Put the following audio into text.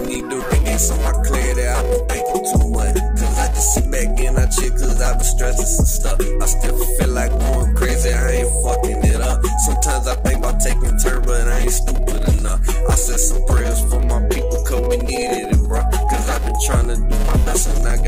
need to regain some my clarity. I've been thinking too much. Cause I just sit back and I chill, cause I've been stressing some stuff. I still feel Sometimes I think about taking turn, but I ain't stupid enough. I said some prayers for my people, cause we needed it, bro. Cause I've been trying to do my best and I got